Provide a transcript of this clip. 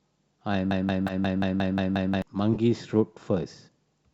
I am Mangis Road first